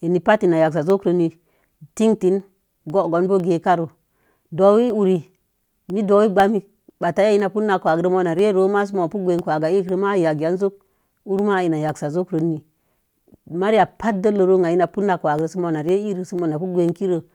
akən batə ina yasə zo̱o̱konii tin tin gogogon gekarə. Dowii ure nai dowii gbmiki ba'atar ya'a ina pu nakə wago̱o̱ wagə irk ma ina yaksə jokoni mariya ɓatə ɗəllən ro'aii ina pu nakə wakə sə ma pi gwekiro